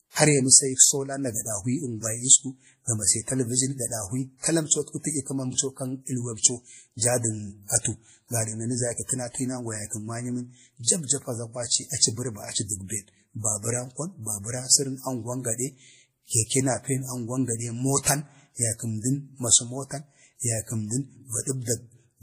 ﻿har ya məsayik solan na ga dahwingwai iisku, gamase talbijin ga dahwi tala əmco tədya kəmamco jaa dən atu gədan na jaa du təna tinangwa yay kən mamyəmən jap japa za kwaci aci bərba aci dən bek bəbaran kwan bəbəran sərən əngwan gad geeka keke naeepangwan gadə matan, yaykan əmdan masa motan yaykən əmdən va dəbdag